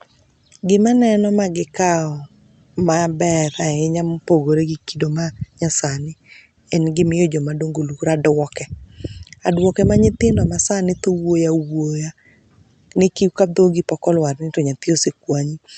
Gima aneno ma gikawo maber ahinya mopogore gi kido manyasani en gi miyo joma dongo luor. Aduoke. Aduoke ma nyithindo masani thoo wuoyo awuoyo, ni ka dhogi pok oluar to nyathi osekwanyi.